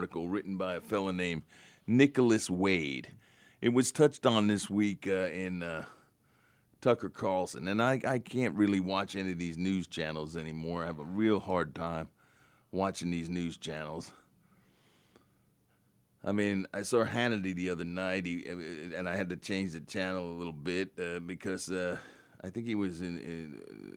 article written by a fellow named Nicholas Wade. It was touched on this week uh, in uh, Tucker Carlson. And I, I can't really watch any of these news channels anymore. I have a real hard time watching these news channels. I mean, I saw Hannity the other night, he, and I had to change the channel a little bit uh, because uh, I think he was in. in